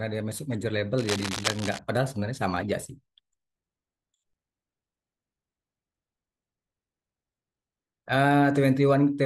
dia masuk major label jadi dibilang enggak padahal sebenarnya sama aja sih ah 21